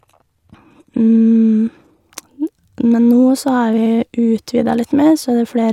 Men nå så har vi utvida litt mer, så det er flere